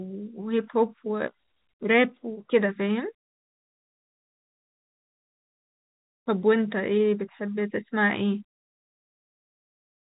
و- وهيب هوب وراب وكده فاهم طب وانت ايه بتحب تسمع ايه